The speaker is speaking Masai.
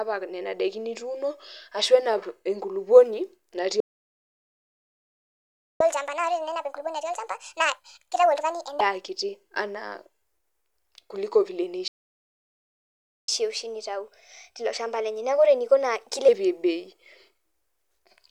nena daikin nituuno, ashu enap enkulukuoni natii olchamba. Na ore tenenap enkulukuoni natii olchamba, na kitau oltung'ani endaa kiti anaa kuliko vile nishaa nitau tilo shamba lenye. Neeku ore eniko naa kilepie bei.